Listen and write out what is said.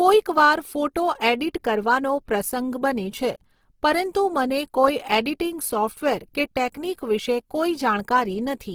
કોઈકવાર photo edit કરવાનો પ્રસંગ બને છે, પરંતુ મને કોઈ ઍડિટિંગ સૉફ્ટવેર કે ટૅક્નિક વિશે કોઈ જાણકારી નથી